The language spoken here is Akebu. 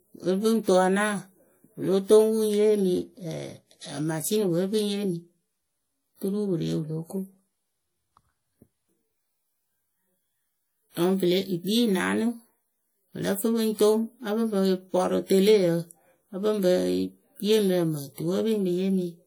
pɨ ŋ to anaa pɨ lóo tɔŋ wɨŋ yee mɨ masinɩ pwe pɨŋ yeemɨ oturu wɨ re wɨ lóo ko ǝŋ pɨle yɨ kpii yɨ naanɨ pɨ lǝ́ǝ fɨ pɨŋ toŋ ǝ pɨ;;n mɨ pɔrʊ teleyǝ ǝ pɨŋ pǝ yeemɨ ǝmǝ tuwe ǝ pɨŋ mɨ yeemɨ.